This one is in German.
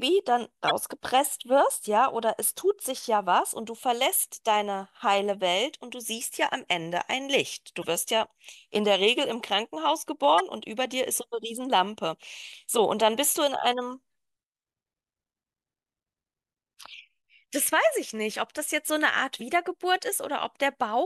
dann rausgepresst wirst, ja, oder es tut sich ja was und du verlässt deine heile Welt und du siehst ja am Ende ein Licht. Du wirst ja in der Regel im Krankenhaus geboren und über dir ist so eine Riesenlampe. So, und dann bist du in einem Das weiß ich nicht, ob das jetzt so eine Art Wiedergeburt ist oder ob der Bauch